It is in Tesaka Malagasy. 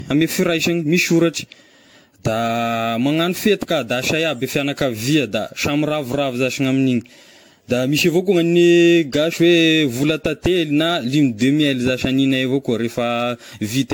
amy firaisagny misoratry, da magnano fety ka da asay aby e fiagnakavia da samy ravoravo zashy ny amin'igny, da misy avao koa ny gasy hoe vola tantely na lune de miel zashy haninay avao koa rehefa vita